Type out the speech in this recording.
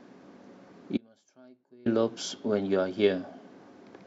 YOU Lopes when YOU Are here